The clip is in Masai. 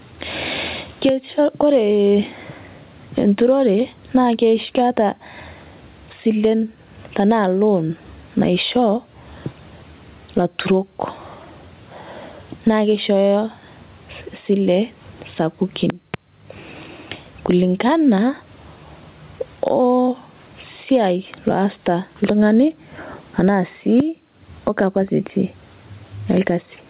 Keishoo, kore enturore naa keeta sileen tana loan naishoo laturok. Naa keishooyo sileen sapukin kulingana o siai loasitaa ltung'ani ana sii o capacity e lkasi.